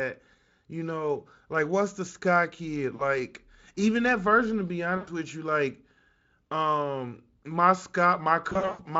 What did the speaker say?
that, you know, like what's the Sky Kid? Like, even that version, to be honest with you, like, um, my ska, my cover, my